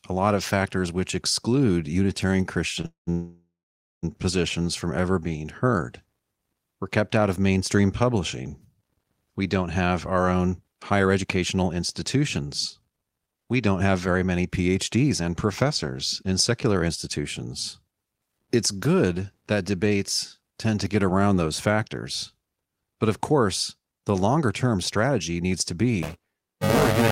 a lot of factors which exclude Unitarian Christian positions from ever being heard. We're kept out of mainstream publishing. We don't have our own higher educational institutions. We don't have very many PhDs and professors in secular institutions. It's good that debates tend to get around those factors. But of course, the longer term strategy needs to be more Unitarian